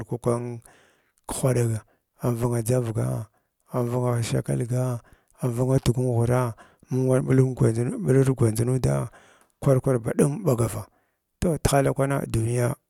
mulku kan ku hwaɗaga amvanga dʒavga amvanga shakalga anvanga tugunhuraa mung ran ɓulgu gwandʒ ɓulur gurandʒ nudag kwar kwar ba dug ɓagava toh ma tihala kwana duniya